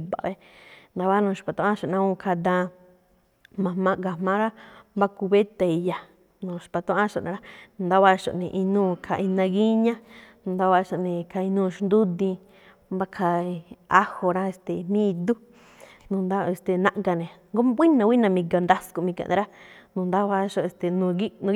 ju̱ba̱ꞌ. E̱ꞌ nda̱wa̱á nu̱xpatuáꞌánxo̱ꞌ ná awúun khaa daan, ma̱jmaa ga̱jma̱á rá, mbá cubeta iya, nu̱xpa̱tuáꞌánxo̱ꞌ ne̱ rá, na̱ndáwa̱áxo̱ꞌ ne̱ inúu khaa iná gíñá, nu̱ndáwa̱áxo̱ꞌ ne̱ khaa inúu xndúdiin, mbá khaa ee ajo rá, e̱ste̱e̱, mí idú, nu̱ndáwa̱áꞌ. Naꞌga ne̱, jngó buína̱, buína̱ mi̱ga̱ ndasko̱ꞌ mi̱ga̱ ne̱ rá. Nu̱ndáwa̱áxo̱ꞌ, ste̱e̱, nu̱gíꞌ